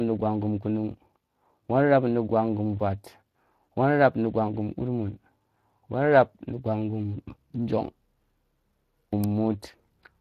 nu gwangum kunun, won rab nu gwangum vat, won rab nu gwangum kurmun, won rab nu gwangum njong, kum mut,